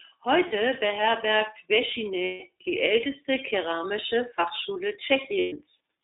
Heute beherbergt Bechyně die älteste keramische Fachschule Tschechiens.